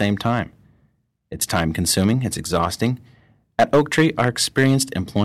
same time. It's time consuming, it's exhausting. At Oak Tree, our experienced employment